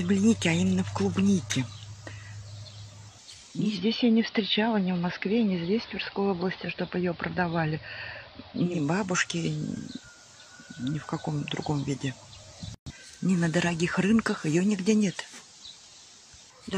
землянике, а именно в клубнике. Ни здесь я не встречала, ни в Москве, ни здесь, в Тверской области, чтобы ее продавали. Ни бабушки, ни в каком другом виде. Ни на дорогих рынках ее нигде нет. Да,